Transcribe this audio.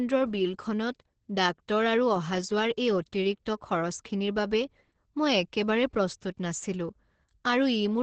কেন্দ্ৰৰ বিলখনত ডাক্তৰ আৰু অহা যোৱাৰ এই অতিৰিক্ত খৰচখিনিৰ বাবে মই একেবাৰে প্ৰস্তুত নাছিলো আৰু ই মোৰ